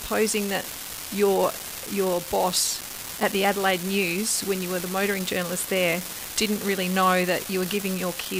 supposing that your your boss at the Adelaide News when you were the motoring journalist there didn't really know that you were giving your kids